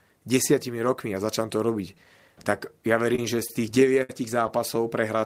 desiatimi rokmi a ja začal to robiť, tak ja verím, že z tých deviatich zápasov